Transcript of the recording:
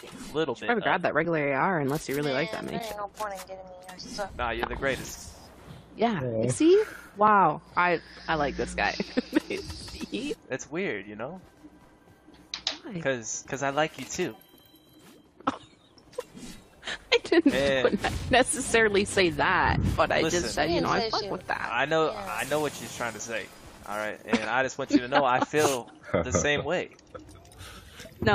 little bit. Probably grab that regular AR unless you really yeah, like that mage. No point in getting me. Nah, you're the greatest. Yeah. You See? Wow. I I like this guy. it's weird, you know. Why? Cause cause I like you too. I didn't eh. necessarily say that, but I just said, you know, I fuck with that. I know, yeah. I know what you're trying to say. All right, and I just want you to know I feel the same way. No.